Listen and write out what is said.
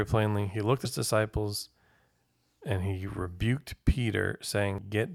plainly, he looked his disciples and he rebuked Peter, saying, Get